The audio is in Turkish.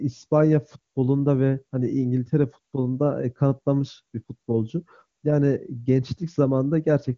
İspanya futbolunda ve hani İngiltere futbolunda e, kanıtlamış bir futbolcu. Yani gençlik zamanında gerçekten